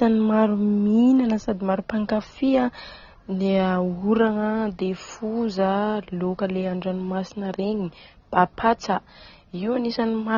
maro mihinana sady maro mpankafy an dia oragna an, dia foza, lôka le andranomasina regny, a patsa. Io agnisany maro